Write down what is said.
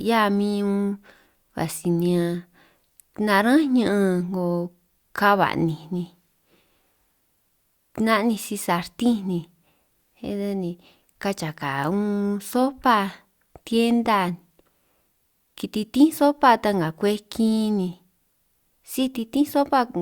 'hiaj min unn a sinin ñan narán ña'an 'ngo ka' ba'ninj ni, na'ninj si-sartin ni bé ta ni ka'anj chaka unn sopa tienda kititínj sopa ta nga kwej kin ni, síj titín sopa nga